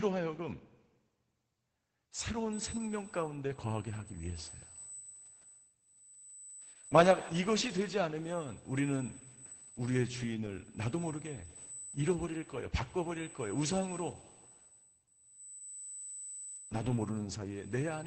하여금 새로운 생명 가운데 거하게 하기 위해서요. 만약 이것이 되지 않으면 우리는 우리의 주인을 나도 모르게 잃어버릴 거예요. 바꿔버릴 거예요. 우상으로. 나도 모르는 사이에 내 안에